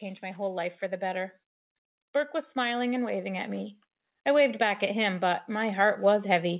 change my whole life for the better. Burke was smiling and waving at me. I waved back at him, but my heart was heavy.